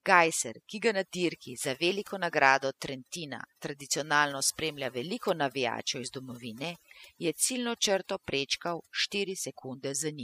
Gajser, ki ga na dirki za Veliko nagrado Trentina tradicionalno spremlja veliko navijačev iz domovine, je ciljno črto prečkal štiri sekunde za